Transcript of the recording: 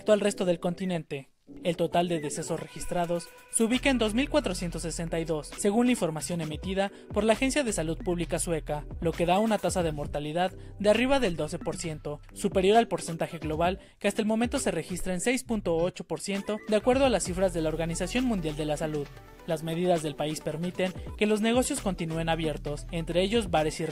al resto del continente. El total de decesos registrados se ubica en 2.462, según la información emitida por la Agencia de Salud Pública sueca, lo que da una tasa de mortalidad de arriba del 12%, superior al porcentaje global que hasta el momento se registra en 6.8%, de acuerdo a las cifras de la Organización Mundial de la Salud. Las medidas del país permiten que los negocios continúen abiertos, entre ellos bares y